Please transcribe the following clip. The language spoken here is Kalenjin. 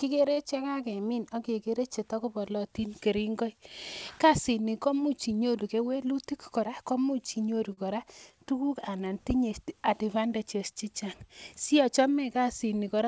kikere chekokemin akekere chetakobolotin keringoik kasit ni komuch inyoru kewelutik kora komuch inyoru kora komuch inyoru kora tuguk ana tinye advantages chechang siochome kasit ni kora